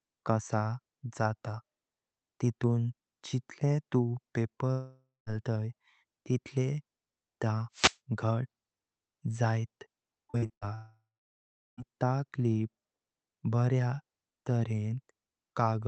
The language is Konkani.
कसा जाता तितुन जितले तू पेपर घालताय तितले थे घट जयत वायतात ताह क्लिप पर्या तरेन कागत